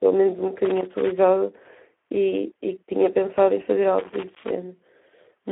pelo menos um bocadinho atualizada e, e que tinha pensado em fazer algo desse género.